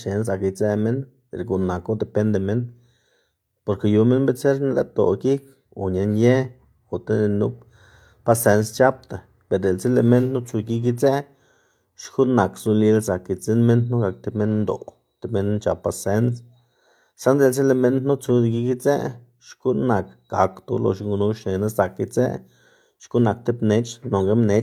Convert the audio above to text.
xnená zak idzëꞌ minn ber guꞌn naku depende minn, porke yu minn bitser nlëꞌdoꞌ gik o ñanye ota ni nup pasens c̲h̲apda ber diꞌltsa lëꞌ minn knu tsu gik idzëꞌ xkuꞌn nak zolila zak idzinn minn knu gak tib minn ndoꞌ, tib minn c̲h̲ap pasens, saꞌnda diꞌltsa lëꞌ minn knu tsuda gik itsëꞌ xkuꞌn nak gakdo. Loxna gunu xnená zak idzëꞌ xkuꞌn nak tib mnech, nonga mnech